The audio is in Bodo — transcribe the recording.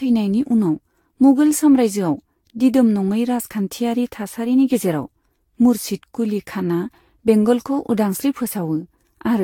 थैनायनि उनाव मुगल साम्रायजोआव दिदोम नङै राजखान्थियारि थासारिनि गेजेराव, मुर्शिद कुली खानआ बेंगलखौ उदांस्रि फोसावो आरो